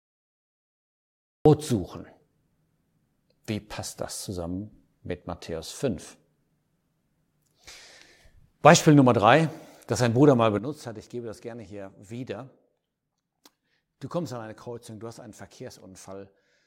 Brot suchen. Wie passt das zusammen mit Matthäus 5. Beispiel Nummer 3, das ein Bruder mal benutzt hat, ich gebe das gerne hier wieder. Du kommst an eine Kreuzung, du hast einen Verkehrsunfall,